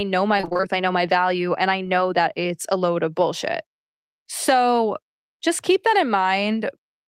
know my worth, I know my value, and I know that it's a load of bullshit. So just keep that in mind